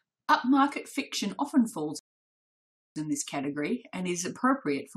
Upmarket fiction often falls in this category, and is appropriate for